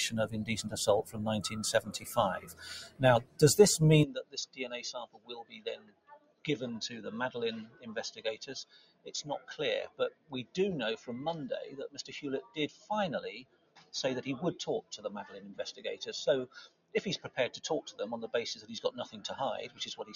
of indecent assault from 1975. Now, does this mean that this DNA sample will be then given to the Madeleine investigators, it's not clear. But we do know from Monday that Mr. Hewlett did finally say that he would talk to the Madeleine investigators. So if he's prepared to talk to them on the basis that he's got nothing to hide, which is what he